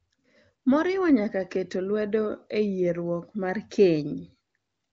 Moriwo nyaka keto lwedo e yierruok mar keny .